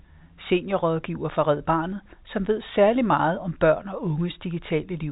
seniorrådgiver for Red Barnet, som ved særlig meget om børn og unges digitale liv.